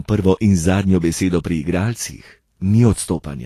prvo in zadnjo besedo pri igralcih, ni odstopanja.